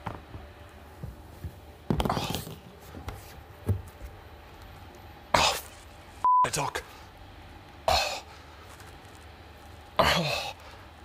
oh doc. Oh. oh,